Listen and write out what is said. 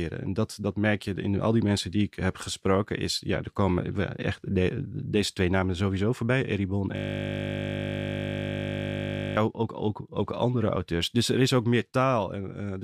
En dat, dat merk je in al die mensen die ik heb gesproken, is ja, er komen echt de, deze twee namen sowieso voorbij, Eribon en ja, ook, ook, ook andere auteurs. Dus er is ook meer taal. En, eh,